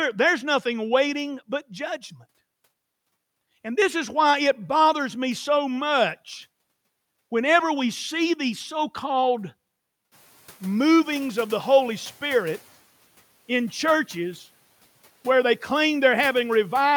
there's nothing waiting but judgment. And this is why it bothers me so much whenever we see these so called movings of the Holy Spirit in churches where they claim they're having revival,